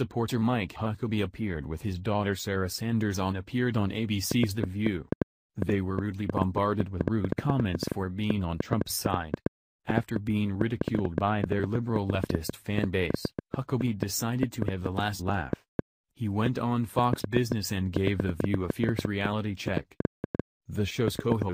supporter Mike Huckabee appeared with his daughter Sarah Sanders on appeared on ABC's The View. They were rudely bombarded with rude comments for being on Trump's side. After being ridiculed by their liberal leftist fan base, Huckabee decided to have the last laugh. He went on Fox Business and gave The View a fierce reality check. The show's co-host